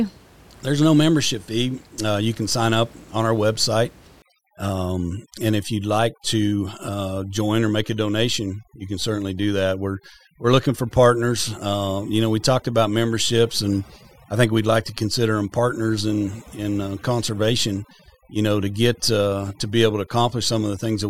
There's no membership fee. Uh, you can sign up on our website. Um, and if you'd like to uh, join or make a donation, you can certainly do that. We're we're looking for partners. Uh, you know, we talked about memberships, and I think we'd like to consider them partners in in uh, conservation you know, to get uh, to be able to accomplish some of the things that